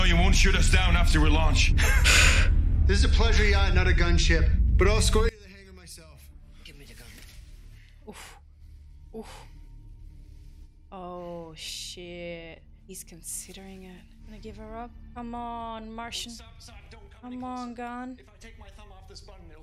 you won't shoot us down after we launch. this is a pleasure yacht, not a gunship. But I'll escort you to the hangar myself. Give me the gun. Oof. Oof. Oh, shit. He's considering it. I'm gonna give her up? Come on, Martian. Stop, stop. Come, come on, Gon. If I take my thumb off this button, it'll